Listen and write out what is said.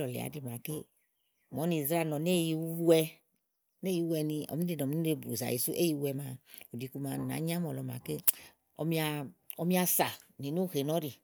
lèe à áɖì màa ké màa úni wá nɔ ni éyi ìí wɛ ni ɔmɔ niɖe nì ɔm nìmo bù zàyi sú éyi ìí wɛ maa ù ɖi iku maa nànyi ámɔ̀lɔ màa ké ɔmiwa sà nì núùne nɔ́ ɔ̀ɖi